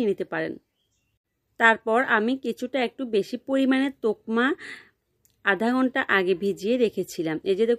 নিয়ে নিতে পারেন তারপর আমি কিছুটা একটু বেশি পরিমাণে তোকমা আধা ঘন্টা আগে ভিজিয়ে রেখেছিলাম এই যে